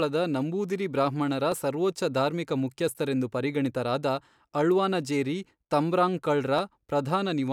ನಂಬೂದಿರಿ ಬ್ರಾಹ್ಮಣರ ಸರ್ವೋಚ್ಚ ಧಾರ್ಮಿಕ ಮುಖ್ಯಸ್ಥರೆಂದು ಪರಿಗಣಿತರಾದ ಅಳ್ವಾನಜೇರಿ ತಂಬ್ರಾಂಕಳ್ರ ಪ್ರಧಾನ